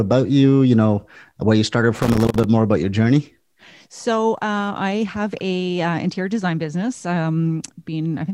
about you? You know where you started from, a little bit more about your journey. So uh, I have a uh, interior design business. Um, been I think